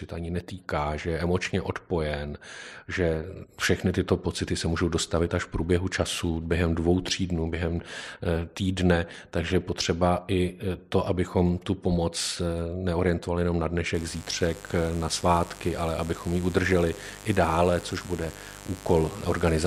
ani netýká, že je emočně odpojen, že všechny tyto pocity se můžou dostavit až v průběhu času, během dvou, tří dnů, během eh, týdne, takže potřeba i eh, to, abychom tu pomoc eh, neorientovali jenom na dnešek, zítřek, na svátky, ale abychom ji udrželi i dále, což bude úkol organizačně